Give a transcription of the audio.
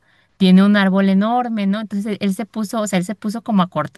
tiene un árbol enorme, ¿no? Entonces, él se puso, o sea, él se puso como a cortar,